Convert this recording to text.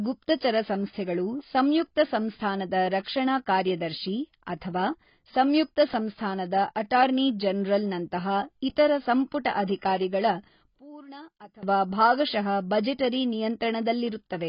ಗುಪ್ತಚರ ಸಂಸ್ಥೆಗಳು ಸಂಯುಕ್ತ ಸಂಸ್ಥಾನದ ರಕ್ಷಣಾ ಕಾರ್ಯದರ್ಶಿ ಅಥವಾ ಸಂಯುಕ್ತ ಸಂಸ್ಥಾನದ ಅಟಾರ್ನಿ ಜನರಲ್ ನಂತಹ ಇತರ ಸಂಪುಟ ಅಧಿಕಾರಿಗಳ ಪೂರ್ಣ ಅಥವಾ ಭಾಗಷಃ ಬಜೆಟರಿ ನಿಯಂತ್ರಣದಲ್ಲಿರುತ್ತವೆ.